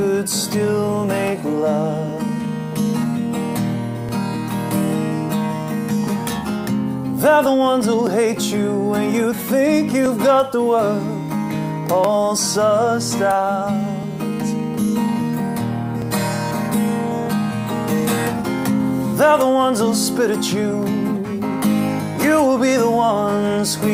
could still make love. They're the ones who hate you when you think you've got the world also stars. They're the ones who'll spit at you. You will be the one